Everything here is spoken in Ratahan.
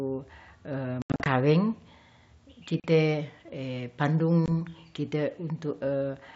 sumakaweng kite pandung apulo pa',